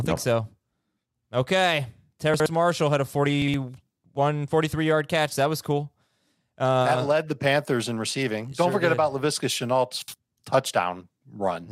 think nope. so. Okay. Terrace Marshall had a 41, 43 yard catch. That was cool. Uh, that led the Panthers in receiving. Don't sure forget did. about Laviska Shenault's touchdown run.